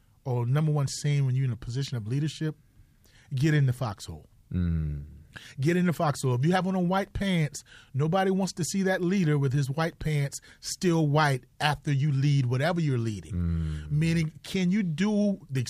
or number one saying when you're in a position of leadership, get in the foxhole. Mm-hmm. Get in the foxhole. If you have on a white pants, nobody wants to see that leader with his white pants still white after you lead whatever you're leading. Mm. Meaning, can you do the